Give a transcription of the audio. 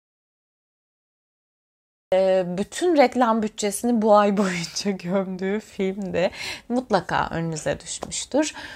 e, bütün reklam bütçesini bu ay boyunca gömdüğü filmde mutlaka önünüze düşmüştür